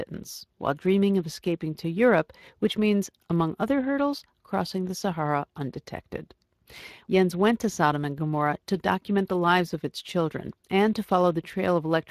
pittance, while dreaming of escaping to Europe, which means, among other hurdles, crossing the Sahara undetected. Jens went to Sodom and Gomorrah to document the lives of its children and to follow the trail of